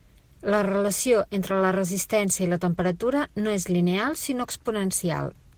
La relació entre la resistència i la temperatura no és lineal sinó exponencial.